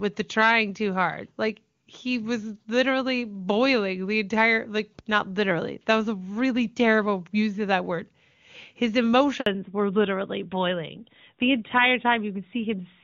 with the trying too hard. Like he was literally boiling the entire like not literally. That was a really terrible use of that word. His emotions were literally boiling. The entire time you could see him